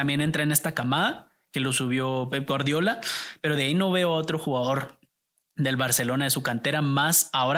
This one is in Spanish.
también entra en esta camada que lo subió Pep Guardiola, pero de ahí no veo otro jugador del Barcelona de su cantera más ahora,